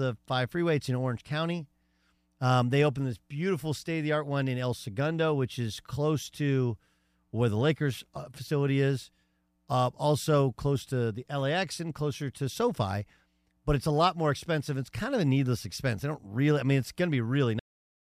the five freeway. It's in Orange County. Um, they opened this beautiful state of the art one in El Segundo, which is close to where the Lakers uh, facility is, uh, also close to the LAX and closer to SoFi, but it's a lot more expensive. It's kind of a needless expense. They don't really, I mean, it's going to be really